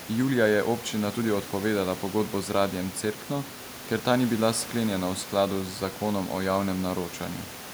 Julija je občina tudi odpovedala pogodbo z Radiem Cerkno, ker ta ni bila sklenjena v skladu z zakonom o javnem naročanju.